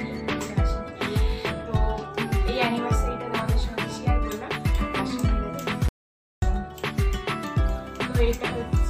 আসিনি তো এই অ্যানিভার্সারিটা তোমাদের সঙ্গে শেয়ার করলাম তো এটা হচ্ছে